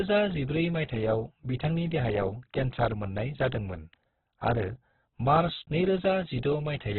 2014 मायथाइआव बिथांनि देहायाव केन्सार मोननाय जादोंमोन आरो मार्च 2016 मायथाइआव